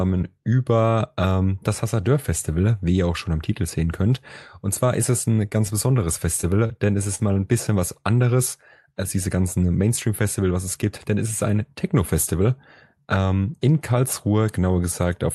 zusammen über ähm, das Hassadeur Festival, wie ihr auch schon am Titel sehen könnt. Und zwar ist es ein ganz besonderes Festival, denn es ist mal ein bisschen was anderes als diese ganzen Mainstream-Festival, was es gibt, denn es ist ein Techno-Festival ähm, in Karlsruhe, genauer gesagt auf